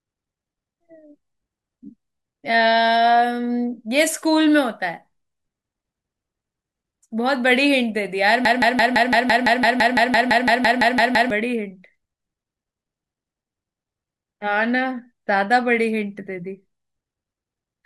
अम्म ये स्कूल में होता है बहुत बड़ी हिंट दे दी यार बड़ी हिंट हाँ ना ज्यादा बड़ी हिंट दे दी